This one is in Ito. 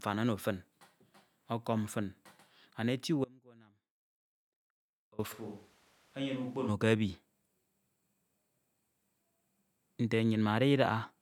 mfan ono fin, ọkọm fin, andeti uwem ofo enyene ukpono ke ebi nte nny mme ada idaha